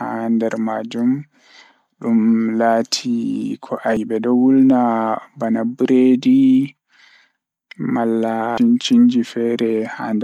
fiyaangu fiyaangu, o njiddaade sabu nguurndam